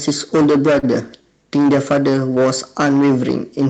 his older brother think their father was unwavering in